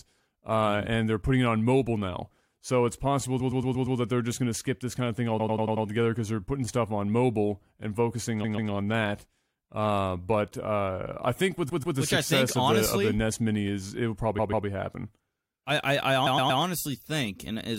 uh, mm-hmm. and they're putting it on mobile now. So it's possible that they're just going to skip this kind of thing altogether because they're putting stuff on mobile and focusing on that. Uh, but uh, I think with the Which success think, of, the, of, the, NES Mini is it will probably happen. I, I, I honestly think, and as